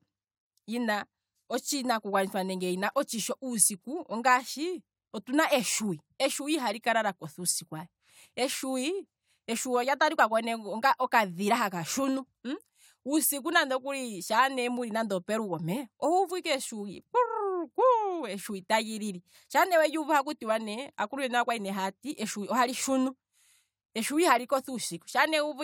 yina otshinakugwanithwa nenge yina otshisho uusiku, otuna ngaashi eshuwi, eshuwi ihali kala lakotha uusiku aye, eshuwi, eshuwi olya talikako ne onga okadhila haka shunu, uusiku nande okuli sha ne muli nande opelugo mpee, oho uvu ike kruuuul kruuul, eshuwi tali lili, sha ne weli uvu ohaku tiwa ne, aakulu yonale okwali haati eshuwi ohali shunu, eshuwi ihali kotha uusiku, shaa nee wuuvu